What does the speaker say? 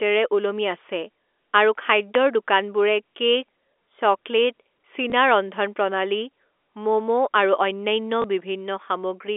লাইটেৰে ওলমি আছে, আৰু খাদ্যৰ দোকানবোৰে কেক, চকলেট, চীনা ৰন্ধনপ্ৰণালী, মোমো আৰু অন্যান্য বিভিন্ন সামগ্ৰী